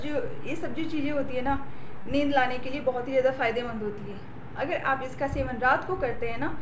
ये सब जो चीज़ें होती है ना नींद लाने के लिए बहुत ही ज़्यादा फ़ायदेमंद होती है अगर आप इसका सेवन रात को करते हैं ना